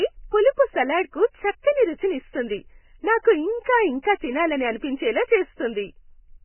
పులుపు సలాడ్కు చక్కని రుచిని ఇస్తుంది, నాకు ఇంకా ఇంకా తినాలని అనిపించేలా చేస్తుంది.